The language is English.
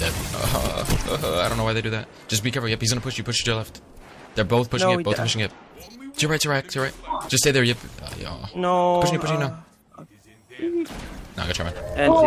dead. Uh, uh, I don't know why they do that. Just be careful. Yep, he's gonna push you. Push to your left. They're both pushing no, it. Both pushing it. To your right, to your right, to your right. Just stay there. Yep. Uh, yeah. No. Pushing pushing no. Uh, no, I got your man.